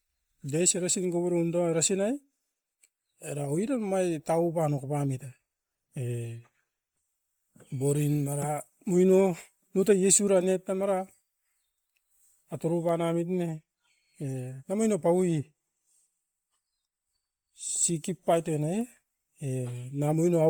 deis erasin kopurondo erasinai. Era oiran mai ta upan okopaanoit e, era borin dara muino nutai yesu era aniait tamera, atoroan namit ne e naminu paui sikipait e ne, e namuino